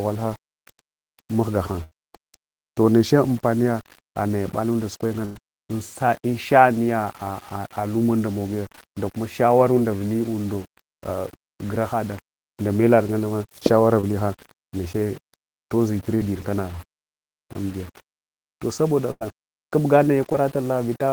ɗaghulha mahgahan toh neche ampaniya naya bala sukwai anshaniya luma mugi yo ndakuma shawara vuli unɗo, gurahaɗa nɗakuma melaɗa ngannama shawara vuli hangye neche tozi ribin kana amdiya. Toh sabida haka habganaye kwaratal na vita